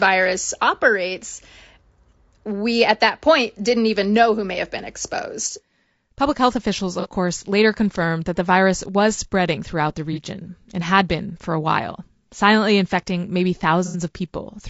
virus operates we at that point didn't even know who may have been exposed. Public health officials, of course, later confirmed that the virus was spreading throughout the region and had been for a while, silently infecting maybe thousands of people through